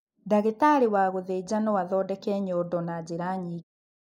Ndagĩtarĩ wa gũthĩnja no athondeke nyondo na njĩra nyingĩ.